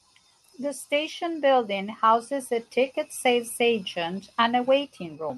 The station building houses a ticket sales agent and a waiting room.